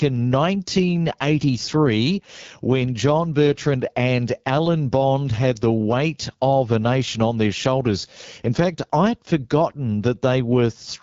in 1983 when John Bertrand and Alan Bond had the weight of a nation on their shoulders. In fact, I had forgotten that they were